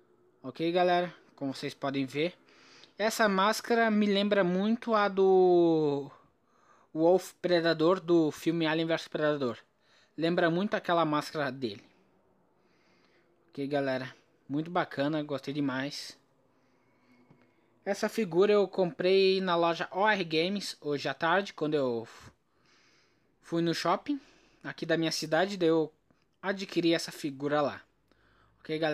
Ok galera, como vocês podem ver. Essa máscara me lembra muito a do Wolf Predador do filme Alien vs Predador. Lembra muito aquela máscara dele. Ok galera, muito bacana, gostei demais. Essa figura eu comprei na loja OR Games hoje à tarde, quando eu fui no shopping aqui da minha cidade, daí eu adquiri essa figura lá. Ok,